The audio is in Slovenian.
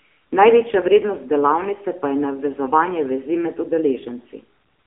Največja vrednost delavnice pa je navezovanje vezi med udeleženci.